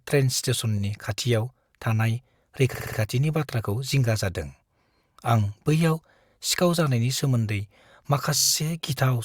train स्टेशननि खाथियाव थानाय रैखाथिनि बाथ्राखौ जिंगा जादों; आं बैयाव सिखाव जानायनि सोमोन्दै माखासे गिथाव